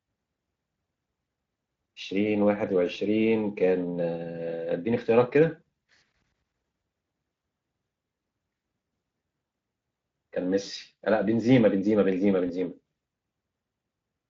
20 21 كان آه، اديني اختيارات كده كان ميسي آه، لا بنزيما بنزيما بنزيما بنزيما